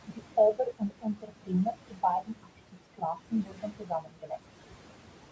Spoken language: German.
Die Ober- und Unterprima, die beiden Abschlussklassen, wurden zusammengelegt.